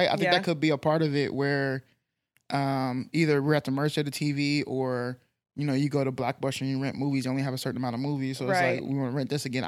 I think yeah. that could be a part of it where um, either we're at the mercy of the TV or you know, you go to Blockbuster and you rent movies, you only have a certain amount of movies. So right. it's like, we want to rent this again.